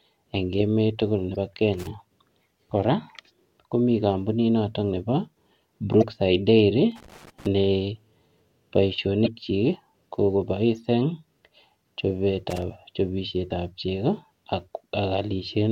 en emeet tuguul nebo kenya kora komii kampunit notoon nebo [brookside dairy] ne boisionik kyiik ii ko kobois eng chapisiet ab chego ak alisiet